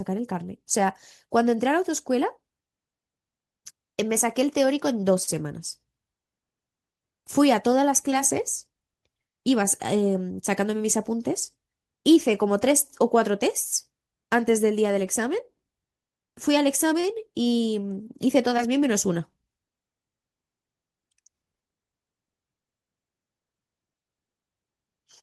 sacar el carnet. O sea, cuando entré a la autoescuela, eh, me saqué el teórico en dos semanas. Fui a todas las clases, iba eh, sacándome mis apuntes, hice como tres o cuatro tests antes del día del examen, fui al examen y mm, hice todas bien menos una.